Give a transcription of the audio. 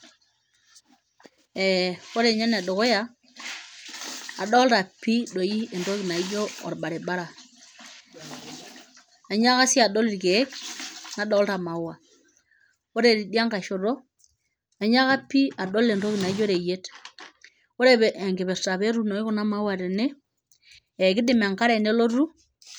Eh ore inye enedukuya adolta pii doi entoki naijo orbaribara ainyiaka sii adol ilkeek nadolta imaua ore tidia nkae shoto ainyiaka pii adol entoki naijo oreyiet ore pee enkipirrta petuunoki kuna maua tene ekidim enkare nelotu